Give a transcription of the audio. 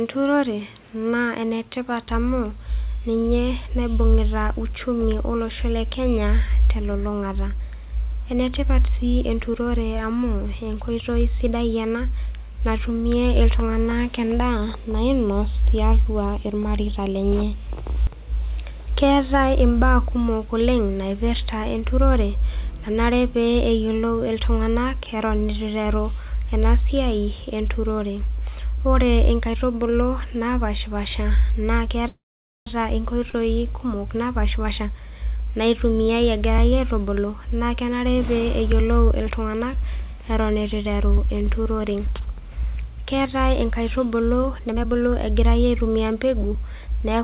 enturore naa enetipat amu ninye nailepunyie uchumi olosho lekenya telulungata . Enetipat sii enturore amu enkoitoi sidai ena nainos tiatua irmareita lenye .Keetae imbaa kumok oleng naipirta enturore nanare pee eyiolou iltunganak eton itu iteru enasiai enturore .Ore nkaitubulu kumok napshapasha naa keeta nkoitoi kumok napashpasha naitumia egirae aitubulu , naa kenare pee eyiolou iltunganak eton itu iteru enturore .Keetae nkaitubulu nemebulu egirae aitumia mbegu